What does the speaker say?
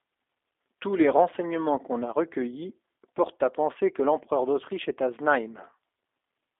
Tous les renseignemens qu'on a recueillis portent à penser que l'empereur d'Autriche est à Znaïm.